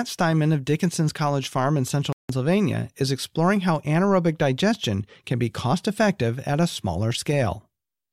Steinman of Dickinson's College Farm in central Pennsylvania is exploring how anaerobic digestion can be cost effective at a smaller scale.